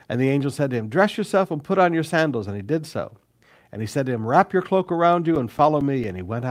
And the angel said to him, Dress yourself and put on your sandals. And he did so. And he said to him, Wrap your cloak around you and follow me. And he went